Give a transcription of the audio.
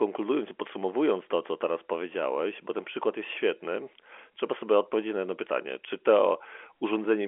konkludując i podsumowując to, co teraz powiedziałeś, bo ten przykład jest świetny, trzeba sobie odpowiedzieć na jedno pytanie. Czy to urządzenie